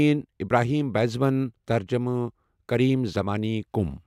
Ibrahim Beydoun, ترجمہ Karim Zamani, قم